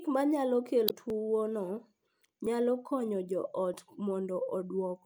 ma nyalo kelo tuwono nyalo konyo jo ot mondo odwoko